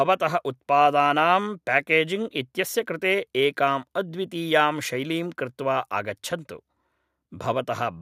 भवतः उत्पादानाम् प्याकेजिङ्ग् इत्यस्य कृते एकाम् अद्वितीयां शैलीं कृत्वा आगच्छन्तु, भवतः